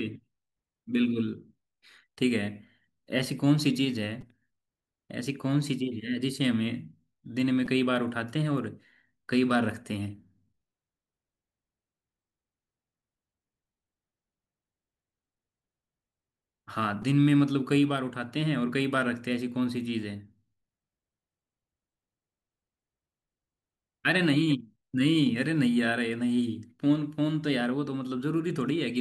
बिल्कुल ठीक है ऐसी कौन सी चीज है ऐसी कौन सी चीज है जिसे हमें दिन में कई बार उठाते हैं और कई बार रखते हैं हाँ दिन में मतलब कई बार उठाते हैं और कई बार रखते हैं ऐसी कौन सी चीज है अरे नहीं नहीं अरे नहीं यार ये नहीं फोन फोन तो यार वो तो मतलब जरूरी थोड़ी है कि